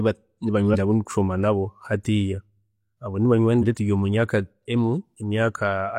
nibanywaani abu ndikushoma nabo hatiiya, abo nibanywaani bangye turi omumyaaka emwe, emyaaka